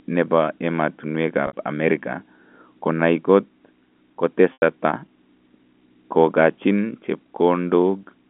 nepa ematunwek ap Ameriga konai kot koteseta kogachin chepkondoog